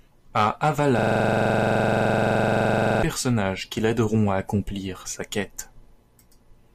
À Avalar, personnages qui l'aideront à accomplir sa quête.